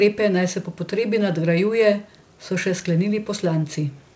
ukrepe naj se po potrebi nadgrajuje, so še sklenili poslanci.